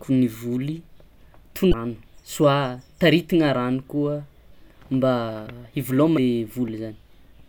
ny voly, tondrahana rano soit taritina rano koa mba hivelomanle voly zany.